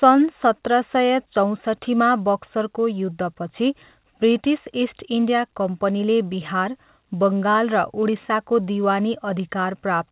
सन् सत्र सय चौँसट्ठीमा बक्सरको युद्धपछि, ब्रिटिस इस्ट इन्डिया कम्पनीले बिहार, बङ्गाल र उडिसाको दिवानी अधिकार प्राप्त